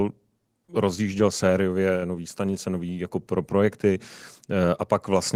rozjížděl sériově nový stanice, nový jako pro projekty eh, a pak vlastně